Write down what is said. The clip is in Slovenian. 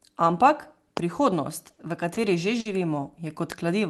Ampak, prihodnost, v kateri že živimo, je kot kladivo.